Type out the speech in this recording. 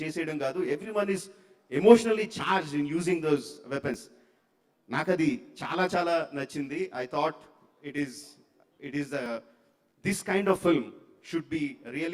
చేసేయడం కాదు every one is emotionally charged in using those weapons నాకు Chala chala చాలా I thought it is it is it is the this should be really